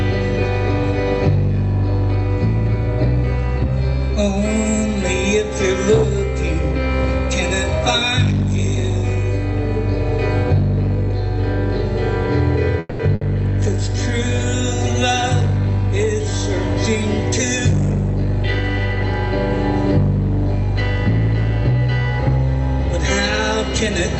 find you. true love is searching too. But how can it